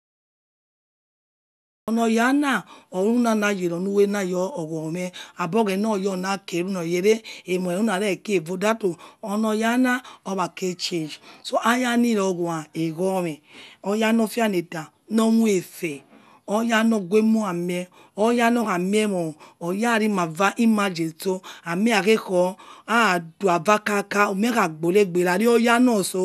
ola yama ulala yelo olu wele ogwome abo oghena yo lai yere aimo kere ro odato oloya okici opati change so ayali ro ghua egoma oya lofi leti lomio efe, oya loghu emomie, okha miomo, iremase so aimie aighe kho aduvakoka umie kha gbore egbe khaci oya loso